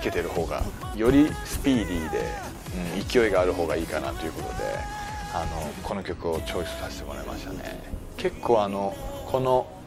けてる方がよりスピーディーで、うん、勢いがある方がいいかなということであのこの曲をチョイスさせてもらいましたね結構あのこの